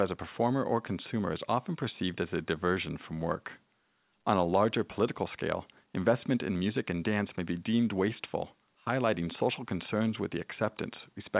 as a performer or consumer, is often perceived as a diversion from work. On a larger political scale, investment in music and dance may be deemed wasteful, highlighting social concerns with the acceptance,